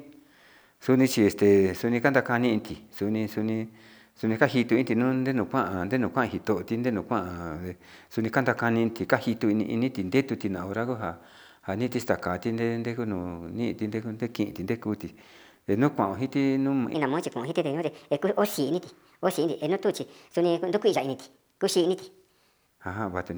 xuni chi este xuni njanda kani xuni xuni xuni njajinio iti nuu ndenukan ndenuu, kuan njito ndenukuan nde xuni kanda kani tikanjinoti tuni tindetu tia na hora oha njandi takandi ne'e ndeguo nuni tindeku neki tindekuti, ndenukan njiti numei nina kuu xhei mite ndeku oxini iti oxini kuchi kuni yuu kui na'a ini kuu xhiniti ajan vatini.